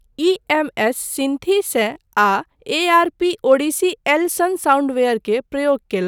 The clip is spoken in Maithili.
ई.एम.एस. सिंथी सए आ ए.आर.पी.ओडिसी एल सन साउंडवेयर के प्रयोग